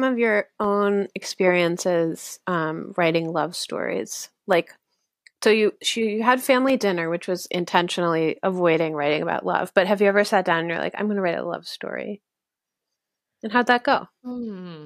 of your own experiences um, writing love stories like so you she you had family dinner which was intentionally avoiding writing about love but have you ever sat down and you're like i'm going to write a love story and how'd that go hmm.